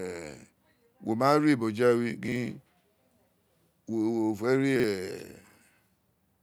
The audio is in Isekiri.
wọ ma re ibo̱ ja we gin wo fẹ re